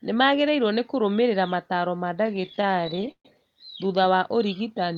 nĩmagĩrĩirwo nĩ kũrũmĩrĩra mataro ma ndagĩtarĩ thutha wa ũrigitani